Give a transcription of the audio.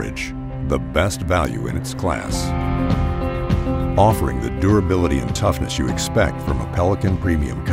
the best value in its class. Offering the durability and toughness you expect from a Pelican premium